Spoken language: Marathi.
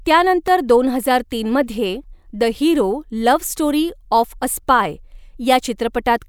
त्यानंतर दोन हजार तीन मधे 'the hero love story of a spy' या चित्रपटात